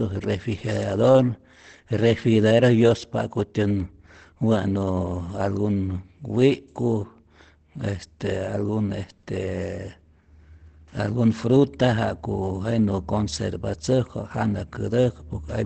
refrigerador, je refrigedor yospa ja'kutyänh wä'nu algun wi'k'ku, este algun este algun fruta ja'ku jenä conservatzäjku ja'ku jana kätäjku, hay